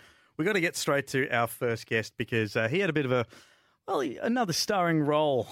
we've got to get straight to our first guest because uh, he had a bit of a, well, another starring role